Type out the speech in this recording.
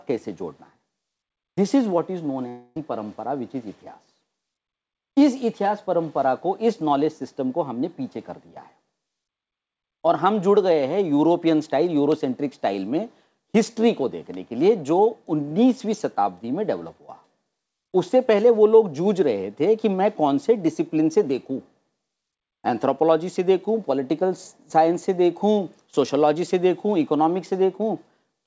कैसे जोड़ना है this is what is known the parampara which is इतिहास इस इतिहास परंपरा को इस नॉलेज सिस्टम को हमने पीछे कर दिया है और हम जुड़ गए हैं यूरोपियन स्टाइल यूरोसेंट्रिक स्टाइल में हिस्ट्री को देखने के लिए जो 19वीं शताब्दी में डेवलप हुआ उससे पहले वो लोग जूझ रहे थे कि मैं कौन से डिसिप्लिन से देखूं एंथ्रोपोलॉजी से देखूं पॉलिटिकल साइंस से देखूं सोशोलॉजी से देखूं इकोनॉमिक से देखूं